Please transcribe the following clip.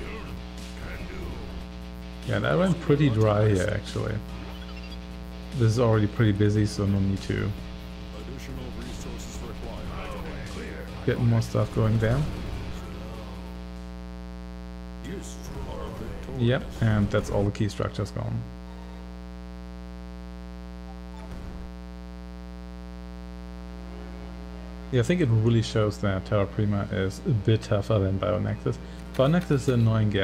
Yeah, that went pretty dry here, actually. This is already pretty busy, so no need to get more stuff going there. Yep, and that's all the key structures gone. Yeah, I think it really shows that Terra Prima is a bit tougher than Bionexus. Bionexus is annoying